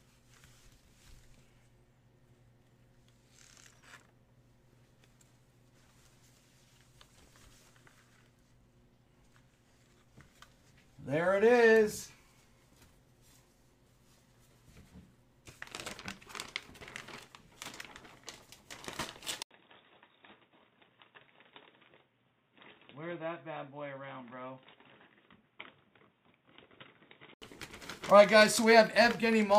There it is. Wear that bad boy around, bro. All right, guys, so we have Evgeny